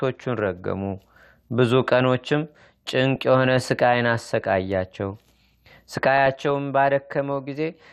ረገሙ። ብዙ ቀኖችም ጭንቅ የሆነ ስቃይን አሰቃያቸው። ስቃያቸውን ባደከመው ጊዜ